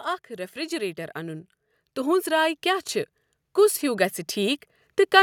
اَکھ رٮ۪فرِجریٹَر انن۔ تہٕنٛز راے کیاہ چھ؟ کس ہیوُو گژھہ ٹھیٖک تہٕ